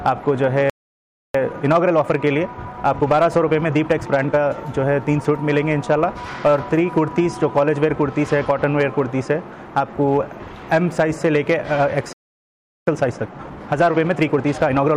आपको जो है इनाग्रल ऑफ़र के लिए आपको बारह सौ रुपये में दीप टेक्स ब्रांड का जो है तीन सूट मिलेंगे इंशाल्लाह और थ्री कुर्तीज़ जो कॉलेज वेयर कुर्तीज़ है कॉटन वेयर कुर्तीज़ है आपको एम साइज़ से लेके एक्सल साइज़ तक हज़ार रुपये में थ्री कुर्तीज़ का इनाग्रल